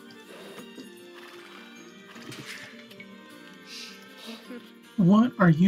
What are you